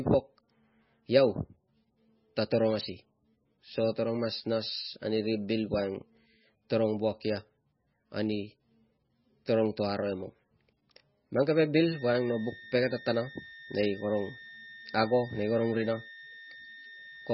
pok iau ta tarong a si? So tarong mas nas ani ri bil woiang tarong wuak ia ani tarung to aro emung. Mang keve bil woiang no buk pege tatana nei karong ago nei karung rina